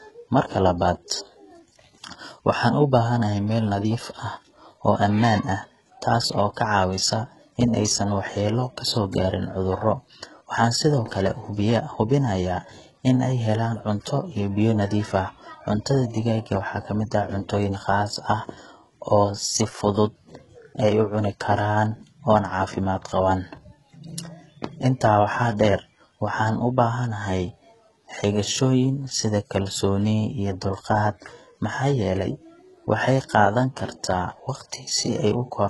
Marka labaad, waxaan u baahanahay meel nadiif ah oo ammaan ah, taas oo ka caawisa in aysan waxyeello ka soo gaarin cudurro. Waxaan sidoo kale hubinayaa in ay helaan cunto iyo biyo nadiif ah. Cuntada digaagga waxaa ka mid ah cuntooyin khaas ah oo si fudud ay u cuni karaan oo na cafimaad qabaan . Intaa waxaa dheer, waxaan u baahanahay xigashooyin sida kalsooni iyo dulqaad, maxaa yeelay waxay qaadan kartaa waqti si ay u